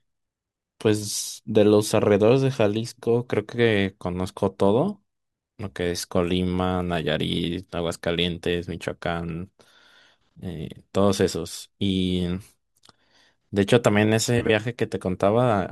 pues, de los alrededores de Jalisco, creo que conozco todo, lo que es Colima, Nayarit, Aguascalientes, Michoacán, eh, todos esos. Y de hecho, también ese viaje que te contaba a